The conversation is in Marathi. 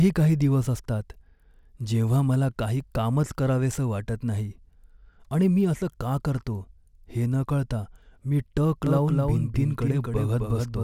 काही दिवस असतात, जेव्हा मला काही कामच करावेसं वाटत नाही आणि मी असं का करतो हे न कळता मी टक लावून भिंतींकडे बघत बसतो.